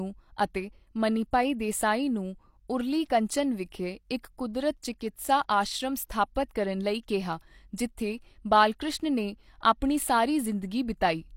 ਨੂੰ ਅਤੇ ਮਨੀਭਾਈ ਦੇਸਾਈ ਨੂੰ ਉਰਲੀ ਕੰਚਨ ਵਿਖੇ ਇੱਕ ਕੁਦਰਤ ਚਿਕਿਤਸਾ ਆਸ਼ਰਮ ਸਥਾਪਤ ਕਰਨ ਲਈ ਕਿਹਾ ਜਿੱਥੇ ਬਾਲਕ੍ਰਿਸ਼ਨ ਨੇ ਆਪਣੀ ਸਾਰੀ ਜ਼ਿੰਦਗੀ ਬਿਤਾਈ।